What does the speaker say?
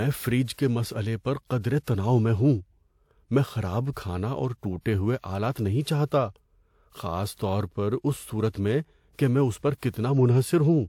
Fridge کے مسئلے پر قدرے تناؤ میں ہوں۔ میں خراب کھانا اور ٹوٹے ہوئے آلات نہیں چاہتا، خاص طور پر اس صورت میں کہ میں اس پر کتنا منحصر ہوں۔